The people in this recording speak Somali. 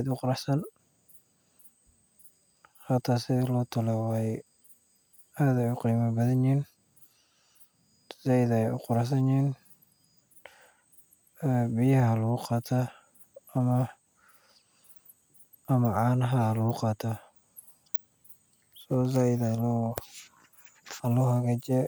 quruxsan waay qiima badan yihiin waay quruxsan yihiin biyaha iyo canaha ayaa lagu qaata si